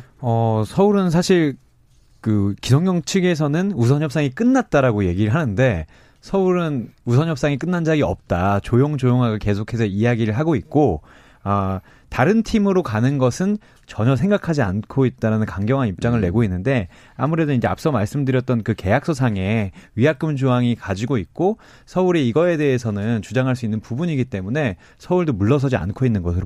어, 서울은 사실 그 기성용 측에서는 우선 협상이 끝났다라고 얘기를 하는데 서울은 우선 협상이 끝난 적이 없다. 조용조용하게 계속해서 이야기를 하고 있고 아, 다른 팀으로 가는 것은 전혀 생각하지 않고 있다는 강경한 입장을 음. 내고 있는데 아무래도 이제 앞서 말씀드렸던 그 계약서상에 위약금 조항이 가지고 있고 서울이 이거에 대해서는 주장할 수 있는 부분이기 때문에 서울도 물러서지 않고 있는 것으로